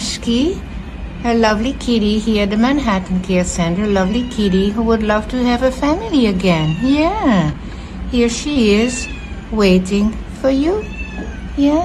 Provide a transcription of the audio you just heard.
Mashki, a lovely kitty here at the Manhattan Care Center. Lovely kitty who would love to have a family again. Yeah. Here she is waiting for you. Yeah,